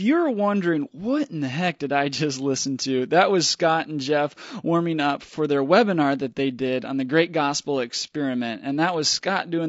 you're wondering, what in the heck did I just listen to? That was Scot and Jeff warming up for their webinar that they did on the Great Gospel Experiment. And that was Scot doing